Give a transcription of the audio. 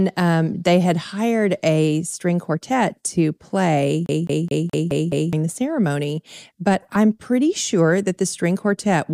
um, they had hired a string quartet to play during the ceremony. But I'm pretty sure that the string quartet,